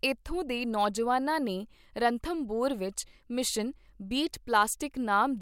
ਇੱਥੋਂ ਦੇ ਨੌਜਵਾਨਾਂ ਨੇ ਰਣਥਮਭੌਰ ਵਿੱਚ ਮਿਸ਼ਨ "ਬੀਟ ਪਲਾਸਟਿਕ" ਨਾਮ